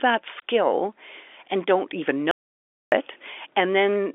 that skill and don't even know it, and then